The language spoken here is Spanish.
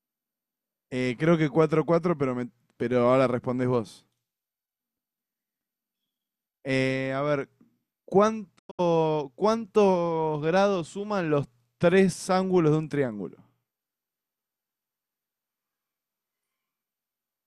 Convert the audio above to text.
Eh, creo que cuatro cuatro, pero, me- pero ahora respondés vos. Eh, a ver, ¿cuánto, ¿cuántos grados suman los tres ángulos de un triángulo?